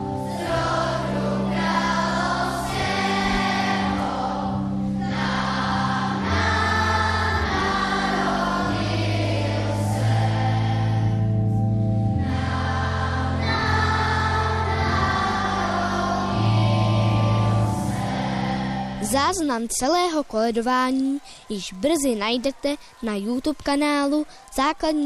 Záznam celého koledování již brzy najdete na YouTube kanálu Základní